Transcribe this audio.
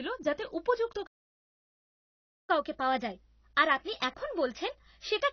যাতে উপযুক্ত কাউকে পাওয়া যায় আর আপনি এখন বলছেন সেটা